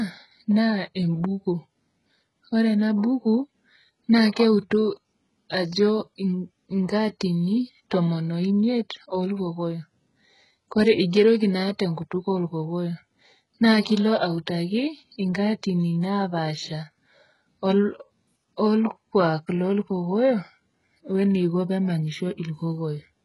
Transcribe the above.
naa embuku. Ore enabuku naa keutu ajo inkaatin tomon oo miet olkoyoyo igeroki naa tenkut oo kokoyo naa kilo autaki ingaatin naapasha olkuak loo kokoyo o eneiko pee emasho ilkokoyo.